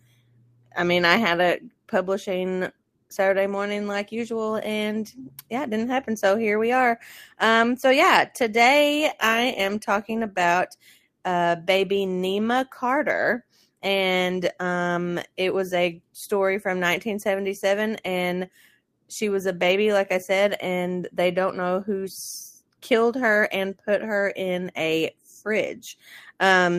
I mean, I had a publishing Saturday morning like usual, and yeah, it didn't happen. So here we are. Um, so yeah, today I am talking about uh, baby Nema Carter. And um, it was a story from 1977. And she was a baby, like I said, and they don't know who killed her and put her in a fridge. Um,